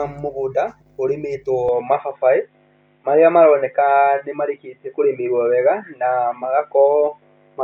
mũgũnda ũrĩmĩtwo mababaĩ, marĩa maroneka nĩ marĩkĩtie kũrĩmĩrwo wega na magakorwo